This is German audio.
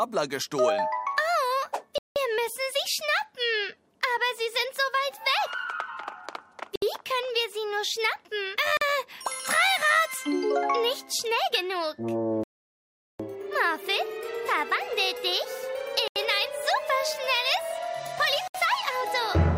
Doubler gestohlen. Oh, wir müssen sie schnappen. Aber sie sind so weit weg. Wie können wir sie nur schnappen? Äh, Freirad! Nicht schnell genug. Morphe, verwandle dich in ein superschnelles